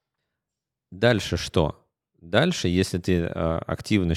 Дальше что? Дальше, если ты э, активно